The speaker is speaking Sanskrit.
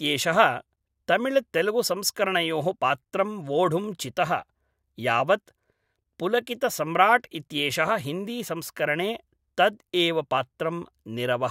इत्येषः तमिळ्तेलुगुसंस्करणयोः पात्रं वोढुं चितः, यावत् पुलकितसम्राट् इत्येषः हिन्दीसंस्करणे तद् एव पात्रं निरवहत्